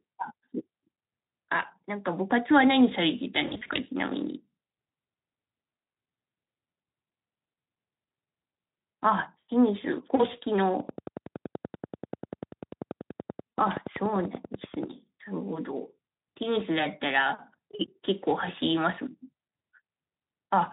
たすあ、なんか部活は何されてたんですかちなみに。あ、テニス、公式のあ、そうなんですね。なるほど。テニスだったらえ結構走ります。あ、